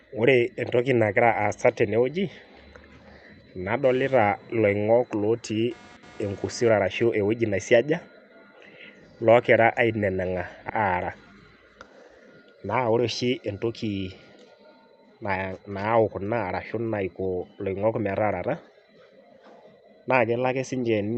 Wore entoki nakira aasa tene wueji, nadoolta iloingok lootii enkusero arashu ewoji naisiaja, lookira ainenenga aara. Naa wore oshi entoki nau kuna arashu naiko iloingok metaarata, naa kelo ake siinche